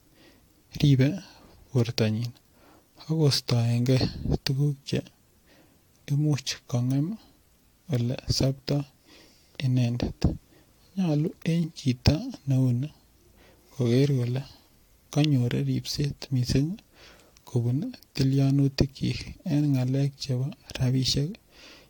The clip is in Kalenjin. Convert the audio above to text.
ribe bortanyin ak kostoenge tuguk Che imuch kongem Ole soptoi inendet nyolu en chito neu ni koger kanyor ribset mising kobun tilyonutikyik en ngalek chebo rabisiek